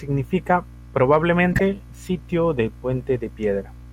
significa probablemente "sitio del puente de piedra".